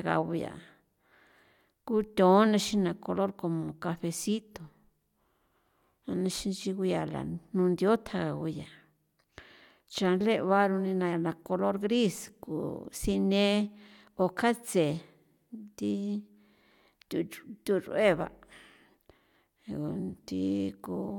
tjaga guya kuth'on nixin na color como cafecito nixin guyaa la nunthiꞌo tjago yaa chalegua ni na ya color gris go sine o kjatse thi thu thuchrue ba nthi ko